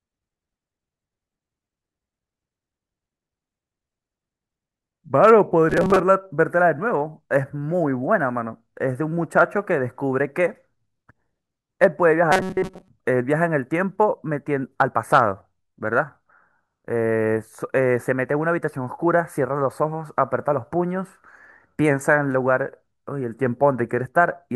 Claro, podrías verla, vértela de nuevo. Es muy buena, mano. Es de un muchacho que descubre que él puede viajar en el tiempo. Él viaja en el tiempo metien- al pasado, ¿verdad? Eh, so- eh, se mete en una habitación oscura, cierra los ojos, aprieta los puños, piensa en el lugar y el tiempo donde quiere estar y